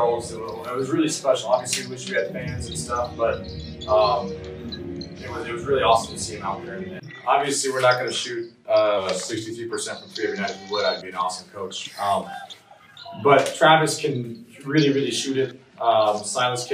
olds, it was, really special. Obviously, we wish we had fans and stuff, but um, it, was, it was really awesome to see them out there. And obviously, we're not going to shoot 63% uh, from three every night. If we would, I'd be an awesome coach. Um, but Travis can really, really shoot it. Um, Silas